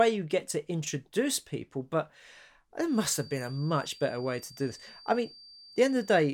you get to introduce people, but there must have been a much better way to do this. I mean, the end of the day,